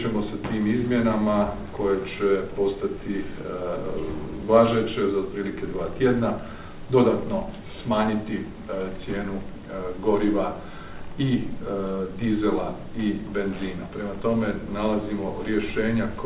ćemo sa tim izmjenama koje će postati e, važeće za otprilike dva tjedna dodatno smanjiti e, cijenu e, goriva i e, dizela i benzina. Prema tome nalazimo rješenja